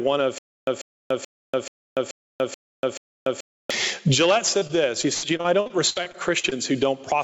one of Jillette said this He said, You know, I don't respect Christians who don't